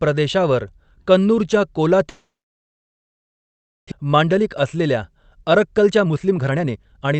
प्रदेशावर, कन्नूरच्या कोलाथिरी मांडलिक असलेल्या अरक्कलच्या मुस्लिम घराण्याने आणि